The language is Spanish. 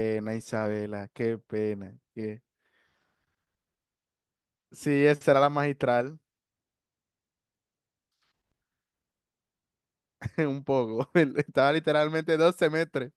pena, Isabela, qué pena. qué- Sí, esa era la magistral. Un poco. Estaba literalmente dos semestres.